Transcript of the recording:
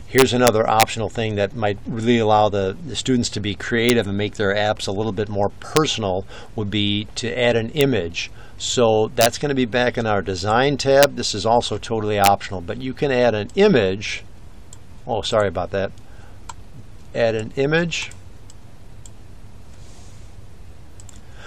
here's another optional thing that might really allow the, the, students to be creative and make their apps a little bit more personal would be to add an image. So that's going to be back in our design tab. This is also totally optional, but you can add an image. Oh, sorry about that. Add an image.